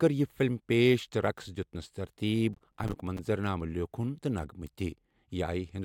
کٔر یہِ فِلم پیش تہٕ رقس دیتنس ترتیب، امیک منظرنامہٕ لیوٗکھن تہٕ نغمہٕ تہِ، یہِ آیہ